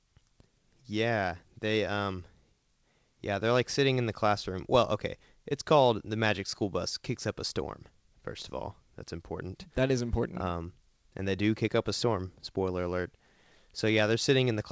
Yeah, they um, yeah, they're like sitting in the classroom. Well, okay, it's called the Magic School Bus kicks up a storm. First of all, that's important. That is important. Um, and they do kick up a storm. Spoiler alert. So yeah, they're sitting in the